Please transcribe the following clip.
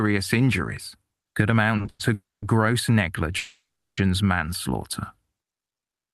injuries, could amount to gross negligence manslaughter.